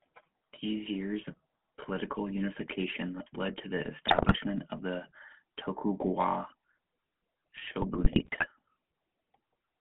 These years of political unification led to the establishment of the Tokugawa shogunate.